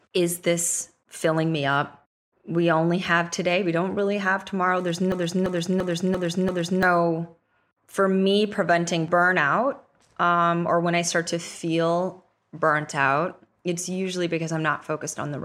Is this filling me up? We only have today. We don't really have tomorrow. There's nothing So, for me, preventing burnout um, or when I start to feel burnt out, it's usually because I'm not focused on the